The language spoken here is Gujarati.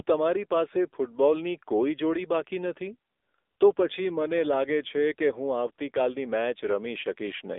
તમારી પાસે ફૂટબોલની કોઈ જોડી બાકી નથી? તો પછી મને લાગે છે કે હું આવતીકાલની મેચ રમી શકીશ